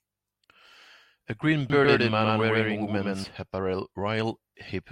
a green bearded man wearing women s apparel while he